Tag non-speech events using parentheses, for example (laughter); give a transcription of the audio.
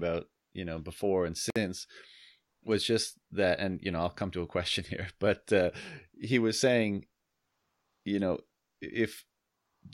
about, you know, before and since, was just that. And you know, I'll come to a question (laughs) here, but uh, he was saying, you know, if